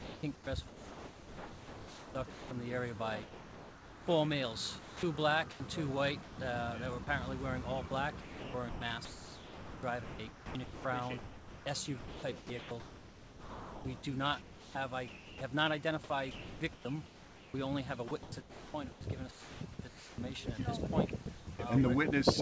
a pink dress with white polka dots was abducted from the area by four males, two black and two white. Uh, they were apparently wearing all black and were wearing masks, and they were driving a greenish-brown SUV-type vehicle. Um, we do not have I, we have not identified the victim we only have a witness at this point who's given us this, this information at this point. and the witness